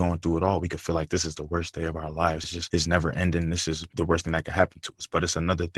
going through it all. We could feel like this is the worst day of our lives. is just, it's never ending. This is the worst thing that could happen to us. But it's another